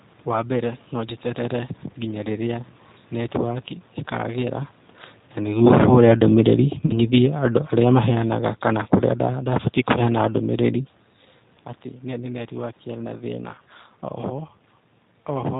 Wa mbere, no njeterere nginya rĩrĩa netiwaki ĩkaagĩra, na nĩguo hũũre ndũmĩrĩri menyithie andũ arĩa maheanaga kana kũrĩa ndabatie kũheana ndũmĩrĩri atĩ nĩ netiwaki yarĩ na thĩĩna. O ho, o ho,